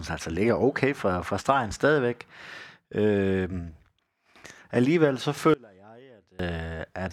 altså ligger okay fra, fra stregen stadigvæk. Øh, alligevel så føler jeg, at, øh, at,